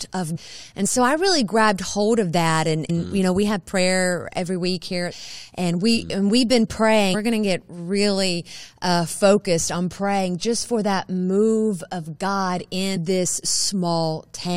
of And so I really grabbed hold of that. And, and mm. you know, we have prayer every week here at and we, mm. and we've been praying we're going to get really uh, focused on praying just for that move of God in this small